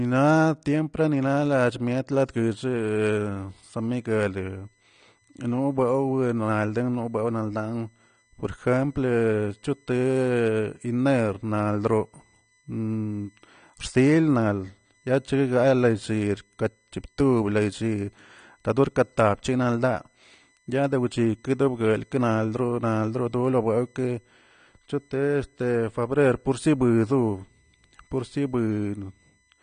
Naꞌ tiempra nina lach mietga lagullee de sanmiguele no buewelnadelə buenaldan por jemple chote iner naldro xsilnal yacheg galallꞌ birch kacheptubr kador ka tapchi naldaa yadeuchi debguelkanal donal dobro dolowelkə chote este febrer porsi brozu porsi bui